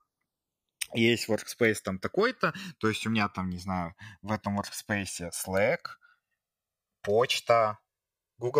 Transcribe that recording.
есть workspace там такой-то. То есть у меня там, не знаю, в этом workspace Slack, почта, Google